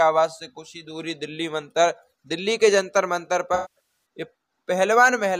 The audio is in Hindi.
आवास से कुछ ही दूरी दिल्ली मंत्र दिल्ली के जंतर मंत्र पर ये पहलवान